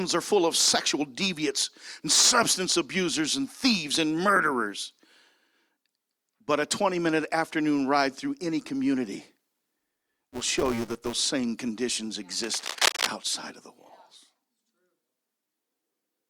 are full of sexual deviants and substance abusers and thieves and murderers. But a 20 minute afternoon ride through any community will show you that those same conditions exist outside of the walls.